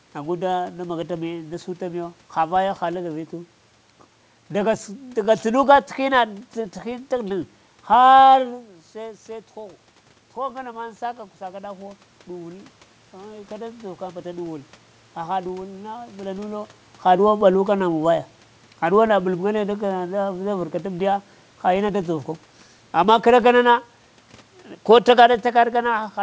nagu da da nəghata mi da suta miyo ha vaya hala da vlitu daga sluɗuka tə hina ha se-sai təhogh, təhogh nane mah səka kusaka ɗafuwo, ɗuvul kaɗa dzovka bata ɗuvul, haha duvulna ɓəlaɗunlo, haɗuwo ɓaluka muvaya haduwo ɓəlmina amdiya ha inna da dzorku, amma kəɗakana na ko təkaɗe-təkaɗ ka na ha da